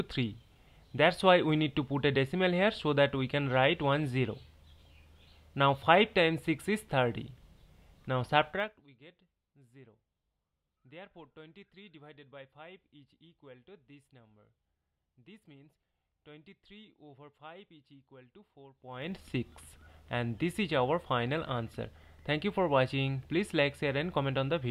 3. That's why we need to put a decimal here so that we can write 1 0. Now 5 times 6 is 30. Now subtract we get 0. Therefore 23 divided by 5 is equal to this number. This means 23 over 5 is equal to 4.6 and this is our final answer. Thank you for watching. Please like, share and comment on the